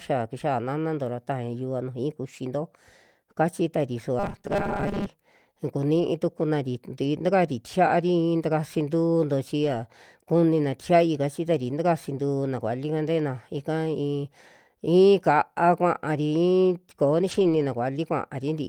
xa kixia nananto ra tajaña yuva nujui kuxinto, kachi tari suva takaari kunii tukunari ti takari tixiaari i'i takasi ntuunto chi ya kunina tixiaai kachitari takasi ntuu na valika nte'ena ika i'i, i'i ka'a kuari i'i chi koo nixinina vali kuari ntii,